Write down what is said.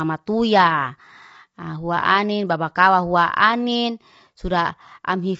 mamatuyaa. Ha hua anin babakawa hua anin, suda amhif